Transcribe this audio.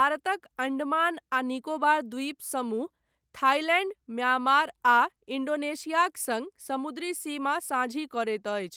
भारतक अण्डमान आ निकोबार द्वीप समूह थाइलैण्ड, म्यांमार आ इन्डोनेशियाक सङ्ग समुद्री सीमा साझी करैत अछि।